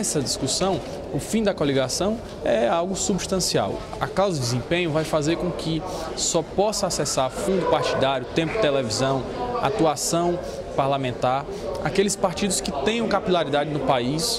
discussão, o fim da coligação é algo substancial. A causa de desempenho vai fazer com que só possa acessar fundo partidário, tempo de televisão, atuação parlamentar, aqueles partidos que tenham capilaridade no país,